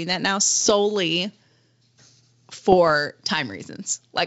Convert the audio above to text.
that now solely for time reasons. Like